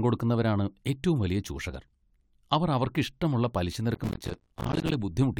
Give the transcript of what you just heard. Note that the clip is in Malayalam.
പണംകൊടുക്കുന്നവരാണ് ഏറ്റവും വലിയ ചൂഷകർ, അവർ അവർക്കിഷ്ടമുള്ള പലിശനിരക്കും വെച്ച് ആളുകളെ ബുദ്ധിമുട്ടിക്കുന്നു.